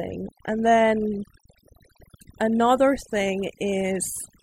thing and then another thing is